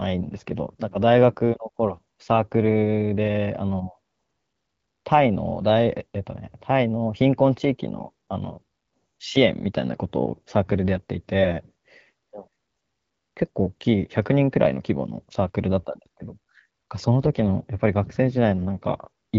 ないんですけど、なんか大学の頃、サークルで、あの、タイの大、えっとね、タイの貧困地域の、あの、支援みたいなことをサークルでやっていて、結構大きい、100人くにんくらいの規模のサークルだったんですけど、なんかその時の、やっぱり学生時代のなんか、一